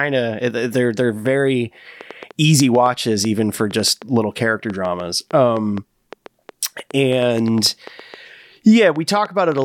kind of they're they're very easy watches even for just little character dramas. Um, and yeah, we talk about it a